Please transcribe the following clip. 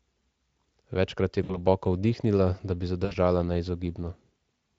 Večkrat je globoko vdihnila, da bi zadržala neizogibno.